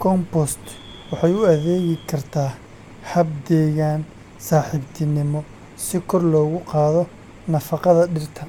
Compost waxay u adeegi kartaa hab deegaan-saaxiibtinimo si kor loogu qaado nafaqada dhirta.